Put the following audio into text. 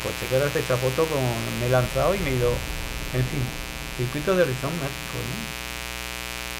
coche, que otra vez he hecho foto, como me he lanzado y me he ido... En fin, circuito de Horizon México, ¿no?